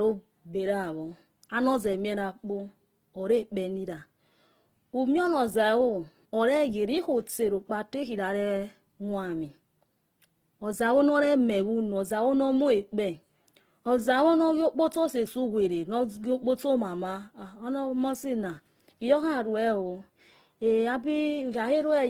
orarogberawo anozemierakpo ore kpenira amie onozawo oreyere ikhi otse rokpa ikhirare muami ozawo noremeh wonu ozawo nomoi ekpe ozawo nogie okpotso sese uwere gio okpotso mama onomosi na iyorkha rue e ebi ikhakhe rue